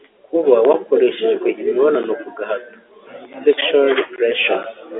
Kuba wakoreshejwe imibonano ku gahato (sexual repression )